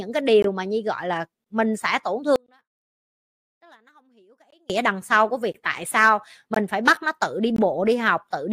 những cái điều mà nhi gọi là mình sẽ tổn thương đó tức là nó không hiểu cái ý nghĩa đằng sau của việc tại sao mình phải bắt nó tự đi bộ đi học tự